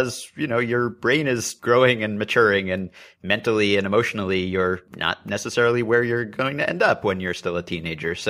as you know your brain is growing and maturing and mentally and emotionally you're not necessarily where you're going to end up when you're still a teenager so